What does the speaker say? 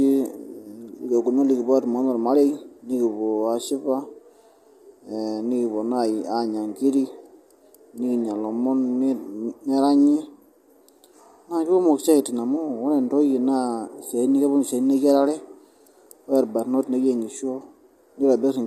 irkekunot likipuo aaduaa anaa ormarei, nikipuo aashipa, nikipuo naa aanya nkiri, nikinyia lomon, neranyi, naa kikumok isiaitin amu, ore ntoyie naa kepuo isiaitin eyiarare, ore irbanot neyiengisho neitobir